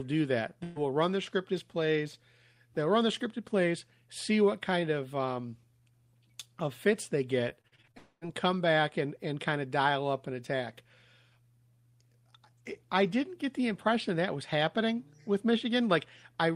do that. They will run the scripted plays. They'll run the scripted plays, see what kind of um, of fits they get then come back and, and kind of dial up an attack. I didn't get the impression that was happening with Michigan. Like I